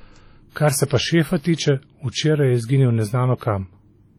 Kar se pa šefa tiče, včeraj je izginil neznano kam.